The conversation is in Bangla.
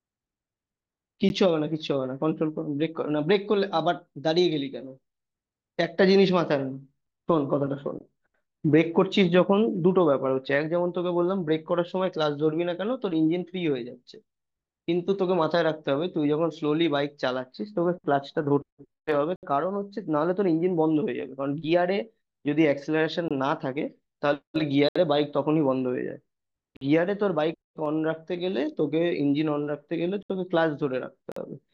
কিচ্ছু হবে না কিচ্ছু হবে না কন্ট্রোল করুন ব্রেক করো না ব্রেক করলে আবার দাঁড়িয়ে গেলি কেন একটা জিনিস মাথায় রাখ শোন কথাটা শোন ব্রেক করছিস যখন দুটো ব্যাপার হচ্ছে এক যেমন তোকে বললাম ব্রেক করার সময় ক্লাস ধরবি না কেন তোর ইঞ্জিন ফ্রি হয়ে যাচ্ছে কিন্তু তোকে মাথায় রাখতে হবে তুই যখন স্লোলি বাইক চালাচ্ছিস তোকে ক্লাচটা ধরতে হবে কারণ হচ্ছে নাহলে তোর ইঞ্জিন বন্ধ হয়ে যাবে কারণ গিয়ারে যদি অ্যাক্সেলারেশন না থাকে তাহলে গিয়ারে বাইক তখনই বন্ধ হয়ে যাবে গিয়ারে তোর বাইক অন রাখতে গেলে তোকে ইঞ্জিন অন রাখতে গেলে তোকে ক্লাচ ধরে রাখতে হবে